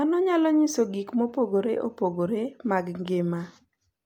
Mano nyalo nyiso gik mopogore opogore mag ngima.